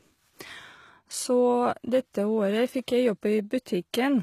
Så dette året fikk jeg jobb i butikken.